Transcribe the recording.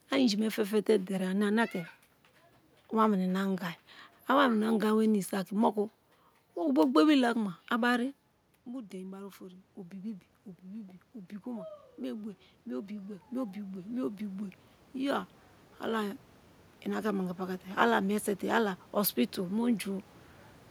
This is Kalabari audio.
a̠ inji me̠ fe̠fe̠ te derie ane a ke wamina angai̠ awam-inina anga weni̠i̠ saki mo̠ku̠. moku bo gboribiri lakuma abari bu dein bari ofori obibibi, obibibi obikuma me̠ obi bue. me̠ obi bue me̠ obi bue iya. ala-a ina ke̠ mangi paka te ala-a imie se̠te̠ ala-a hosp-ital mu̠njn̠.